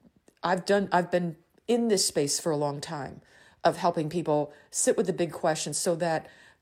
I've done, I've been in this space for a long time of helping people sit with the big questions so that